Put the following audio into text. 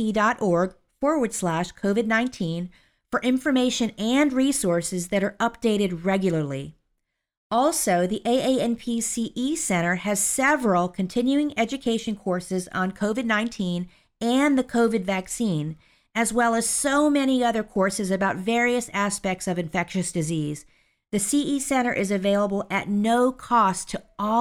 forward slash COVID 19 for information and resources that are updated regularly. Also, the AANPCE Center has several continuing education courses on COVID 19 and the COVID vaccine, as well as so many other courses about various aspects of infectious disease. The CE Center is available at no cost to all